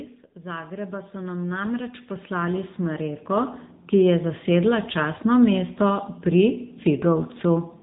Iz Zagreba so nam namreč poslali smreko, ki je zasedla častno mesto pri Figovcu.